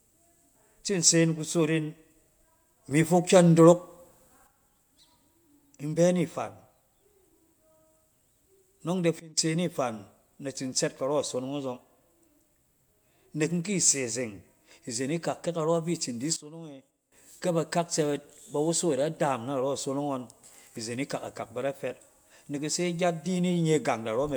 in tsin se ni kusot in imi fok kyɔn in dorok in bɛ nifan nɔng in da fin tse, nifan, in da tsin tsɛf karɔ isonong azɔng. Nek in ki se, zeng, izen ikak kɛ karɔ fi itsin di sonong kɛ bakak tsɛ b-ba woso da daam narɔ sonong ngɔn izen ikak akak ba da fɛt. Nek ise gyat di ni nye gang narɔ me